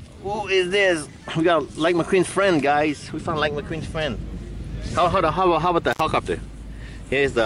Who is this? We got Like McQueen's friend, guys. We found Like McQueen's friend. How, how, how, how about the helicopter? Here's